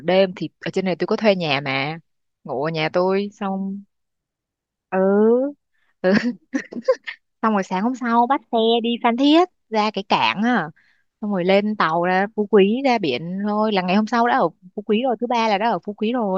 đêm thì ở trên này tôi có thuê nhà mà ngủ ở nhà tôi xong ừ ừ, xong rồi sáng hôm sau bắt xe đi Phan Thiết ra cái cảng à xong rồi lên tàu ra Phú Quý ra biển thôi là ngày hôm sau đã ở Phú Quý rồi thứ ba là đã ở Phú Quý rồi